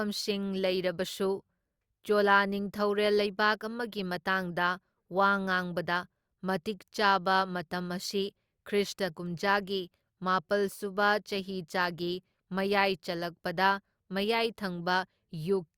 ꯂꯩꯔꯕꯁꯨ, ꯆꯣꯂꯥ ꯅꯤꯡꯊꯧꯔꯦꯜ ꯂꯩꯕꯥꯛ ꯑꯃꯒꯤ ꯃꯇꯥꯡꯗ ꯋꯥ ꯉꯥꯡꯕꯗ ꯃꯇꯤꯛ ꯆꯥꯕ ꯃꯇꯝ ꯑꯁꯤ ꯈ꯭ꯔꯤꯁꯇ ꯀꯨꯝꯖꯥꯒꯤ ꯃꯥꯄꯜ ꯁꯨꯕ ꯆꯍꯤꯆꯥꯒꯤ ꯃꯌꯥꯏ ꯆꯜꯂꯛꯄꯗ ꯃꯌꯥꯏ ꯊꯪꯕ ꯌꯨꯒꯀꯤ